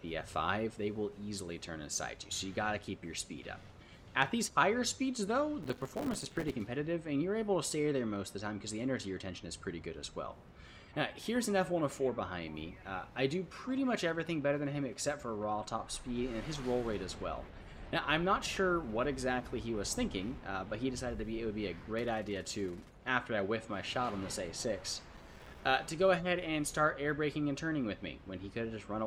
the F5, they will easily turn inside you, so you gotta keep your speed up. At these higher speeds, though, the performance is pretty competitive, and you're able to stay there most of the time because the energy retention is pretty good as well. Now, here's an F-104 behind me. Uh, I do pretty much everything better than him except for raw top speed and his roll rate as well. Now, I'm not sure what exactly he was thinking, uh, but he decided to be, it would be a great idea to, after I whiff my shot on this A6, uh, to go ahead and start air braking and turning with me when he could have just run